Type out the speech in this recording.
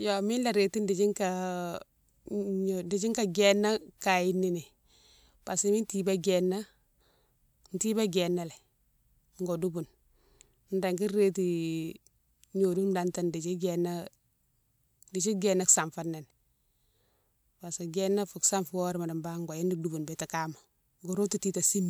Yo mine la réti dékdi ka gnodiou, dékdi ka djéna kaye nini parce que mine tibé djéna, tibé djéna lé go douboune régui réti gnodiou dantane dékdi djéna, dékdi djéna sanfani parce que djéna fou sanfi horéma di bane go yédi douboune biti kama, go rotou titane sime